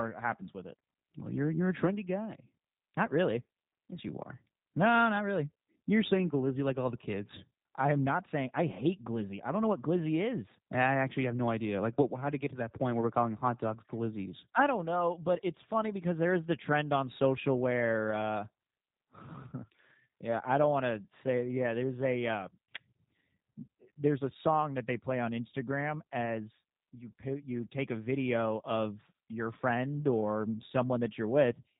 happens with it. Well, you're you're a trendy guy. Not really. Yes, you are. No, not really. You're saying glizzy like all the kids. I am not saying I hate glizzy. I don't know what glizzy is. I actually have no idea. Like, what? How to get to that point where we're calling hot dogs glizzies? I don't know, but it's funny because there is the trend on social where uh, yeah, I don't want to say yeah. There's a uh, there's a song that they play on Instagram as you you take a video of your friend or someone that you're with,